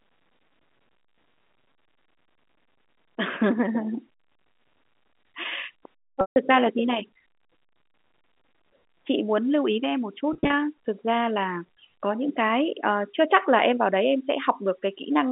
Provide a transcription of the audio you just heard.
không thực ra là thế này chị muốn lưu ý với em một chút nhá thực ra là có những cái ờ, chưa chắc là em vào đấy em sẽ học được cái kỹ năng